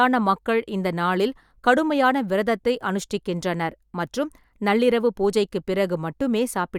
மக்கள் இந்த நாளில் கடுமையான விரதத்தை அனுஷ்டிக்கின்றனர் மற்றும் நள்ளிரவு பூஜைக்குப் பிறகு மட்டுமே